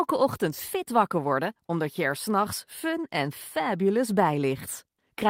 ochtend fit wakker worden, omdat je er s'nachts fun en fabulous bij ligt. Krijg